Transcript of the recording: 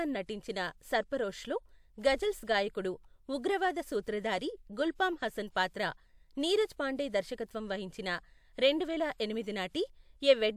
ఖాన్ నటించిన సర్ఫరోష్లో గజల్స్ గాయకుడు ఉగ్రవాద సూత్రధారి గుల్ఫామ్ హసన్ పాత్ర, నీరజ్ పాండే దర్శకత్వం వహించిన రెండువేల ఎనిమిది నాటి ఎ